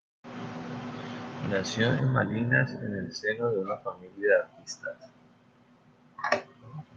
Nació en Malinas en el seno de una familia de artistas.